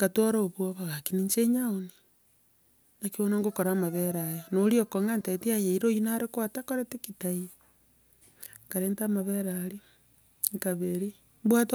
nkatwara obwoba gaki ninche niyaonia? Naki bono ngokora amabere aya, na oria okong'a antebetie, aye ira oyio nare koa takoreti ki? Taiyo. Nkareta amabere aria, nkaberia, mbwate